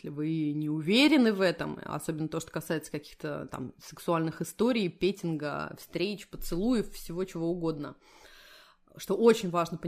вы не уверены в этом, особенно то, что касается каких-то там сексуальных историй, петинга, встреч, поцелуев, всего чего угодно. Что очень важно